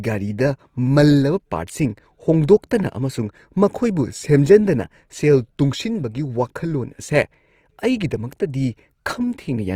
ꯒꯥꯔꯤꯗ ꯃꯜꯂꯕ ꯄꯥꯔꯠꯁꯤꯡ ꯍꯣꯡꯗꯣꯛꯇꯅ ꯑꯃꯁꯨꯡ ꯃꯈꯣꯏꯕꯨ ꯁꯦꯝꯖꯟꯗꯅ ꯁꯦꯜ ꯇꯨꯡꯁꯤꯟꯕꯒꯤ ꯋꯥꯈꯜꯂꯣꯟ ꯑꯁꯦ ꯑꯩꯒꯤꯗꯃꯛꯇꯗꯤ ꯈꯝ ꯊꯦꯡꯅ